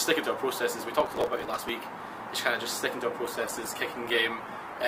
sticking to our processes. We talked a lot about it last week. It's kind of just sticking to our processes, kicking game,